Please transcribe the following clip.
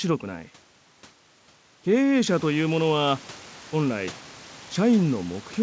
白くない。経営者というものは、本来、社員の目標